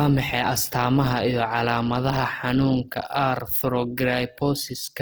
maxay astamaha iyo calaamadaha xanuunka 'Arthrogryposiska'?